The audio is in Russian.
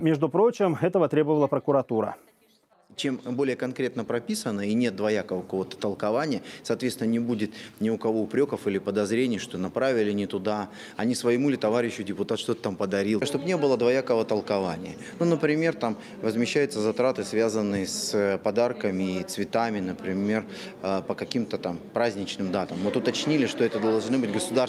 между прочим, этого требовала прокуратура чем более конкретно прописано и нет двоякого какого-то толкования, соответственно, не будет ни у кого упреков или подозрений, что направили не туда, а не своему ли товарищу депутат что-то там подарил, чтобы не было двоякого толкования. Ну, например, там возмещаются затраты, связанные с э, подарками и цветами, например, э, по каким-то там праздничным датам. Вот уточнили, что это должны быть государственные